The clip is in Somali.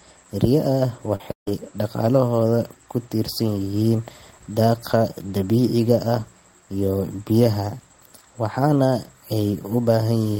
Riyaha waxay dhaqaalahooda ku tiirsan yihiin daaqa dabiiciga ah iyo biyaha, waxaana ay u baahan